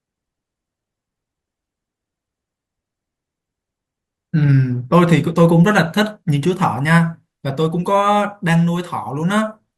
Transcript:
Ừ, tôi thì tôi cũng rất là thích những chú thỏ nha. Và tôi cũng có đang nuôi thỏ luôn á.